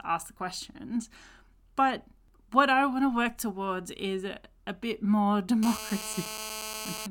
ask the questions, but what I want to work towards is a, a bit more democracy. And,